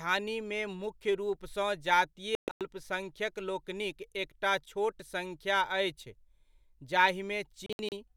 राजधानीमे मुख्य रूपसँ जातीय अल्पसङ्ख्यकलोकनिक एकटा छोट सङ्ख्या अछि, जाहिमे चीनी,